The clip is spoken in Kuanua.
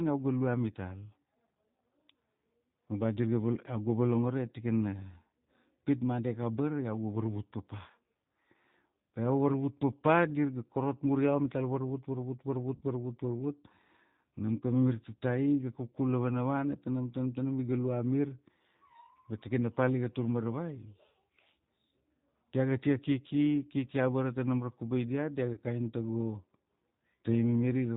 iau ga lue amital. Ma ba dir ga valo, iau ga volongore tikana, pit ma dek abara, iau ga varvut papa. Ba iau varvut papa dirga korot mur iau. Mital varvut, varvut, varvut, varvut, varvut varvut, nam kamamir tatai iga kukula vanavana tanam tanam tanam iga lue amir, ma tikana pal iga tur maravai, diaga tia kiki, kiki abara tanam ra kubai diat, dia kaian tago, tai mamir iga